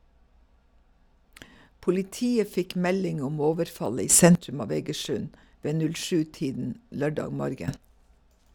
Politiet fikk melding om overfallet i sentrum av Egersund ved 07-tiden lørdag morgen.